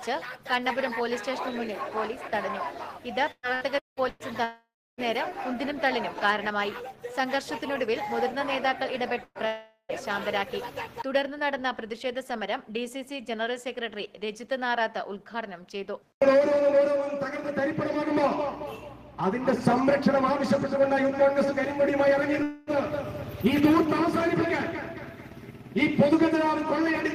Kannapuram police സ്റ്റേഷന് മുന്നിൽ police തടഞ്ഞു ഇത് പ്രവർത്തകരും പോലീസും നേരം ഉന്തിനും തള്ളിനും കാരണമായി സംഘർഷത്തിനൊടുവിൽ മുതിർന്ന നേതാക്കൾ ഇടപെട്ട് ശാന്തരാക്കി തുടർന്ന് നടന്ന പ്രതിഷേധ സമരം D general secretary Rajith Narath ഉദ്ഘാടനം ചെയ്തു അതിന്റെ സംരക്ഷണം ആവശ്യപ്പെട്ടുകൊണ്ടാണ് യൂത്ത് കോൺഗ്രസ് കരിങ്കൊടിയുമായി ഇറങ്ങിയിരിക്കുന്നത് ഈ ദൂർത്ത് അവസാനിപ്പിക്കാൻ ഈ പൊതുഗതാഗതം കൊള്ളയടിക്കുന്ന